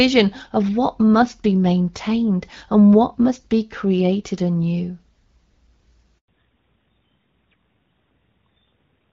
vision of what must be maintained and what must be created anew.